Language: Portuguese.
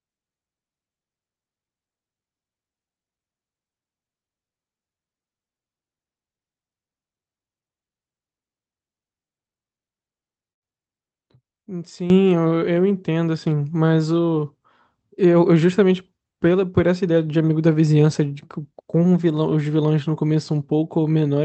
Sim, eu, eu entendo, assim, mas o, eu, eu justamente pela, por essa ideia de amigo da vizinhança, de, que com o vilão, os vilões no começo um pouco menores, eu